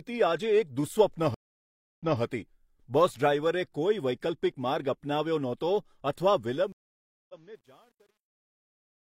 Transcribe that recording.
આજે એક દુઃસ્વપ્ન હતી. બસ ડ્રાઈવરે કોઈ વૈકલ્પિક માર્ગ અપનાવ્યો નહોતો અથવા વિલંબ અમને જાણ કરી નહોતી, જેનાથી